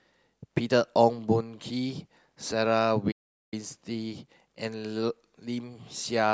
Peter Ong Boon Kwee Sarah Winstedt and Lim Siah